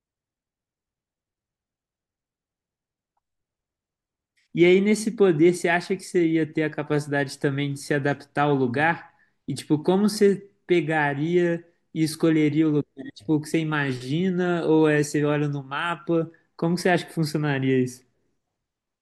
E aí, nesse poder, você acha que você ia ter a capacidade também de se adaptar ao lugar? E, tipo, como você pegaria e escolheria o lugar? É, Tipo, o que você imagina? Ou é você olha no mapa? Como que você acha que funcionaria isso?